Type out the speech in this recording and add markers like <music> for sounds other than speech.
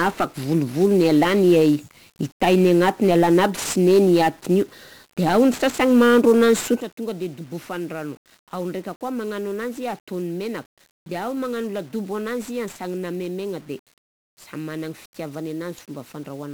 afaky volovolony, alana <hesitation> i tainy agnatiny, alana aby i sinainy i atiny io, de ao ny sasany mahandro ananzy sotra tonga de tobofany rano, ao ndraika koà magnano ananzy ataony menaka de ao ny magnano ladobo ananzy asagnany maimaigna de samy managna fitiavagny ananzy fomba fandrahoana